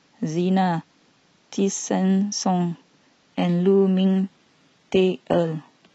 Zena Tessensohn and Lu Ming Teh Earl